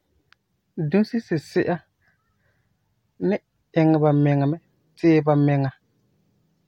Dusi sisi'a ni iŋɛ bamiŋa mɛ, tee bamiŋa